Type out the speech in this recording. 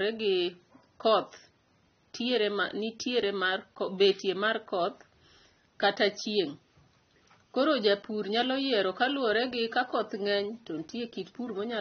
gi koth, tiere mar, nitiere mar betie mar koth kata chieng'.Koro japur nyalo yiero kaluore gi ka koth ng'eny to nitie kit pur ma onyalo